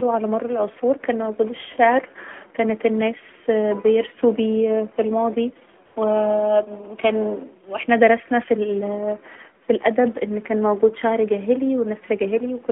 و على مر العصور كان موجود الشعر و كانت الناس بيرثوا بيه في الماضي و كان و احنا درسنا في ال في الأدب ان كان موجود شعر جاهلي و نثر جاهلي و